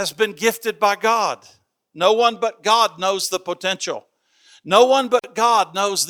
has been gifted by God. No one but God knows the potential. No one but God knows